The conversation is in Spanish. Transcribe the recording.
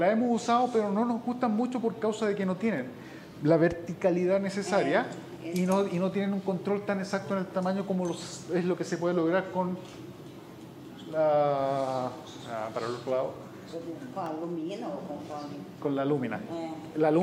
hemos usado, pero no nos gustan mucho por causa de que no tienen la verticalidad necesaria eh, y, no, tienen un control tan exacto en el tamaño como es lo que se puede lograr con la... Ah, para el otro con o la lumina, La